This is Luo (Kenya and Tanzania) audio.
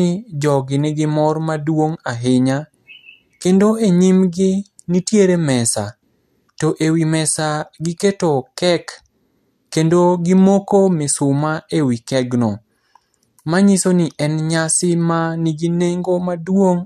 jogi nigi mor maduong' ahinya kendo e nyimgi nitiere mesa to ewi mesa giketo kek kendo gimoko misuma ewi kegno, manyiso ni en nyasi manigi nengo maduong'